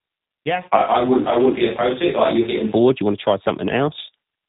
Yeah, I, I wouldn't. I wouldn't be opposed to it. Like you're getting bored, you want to try something else.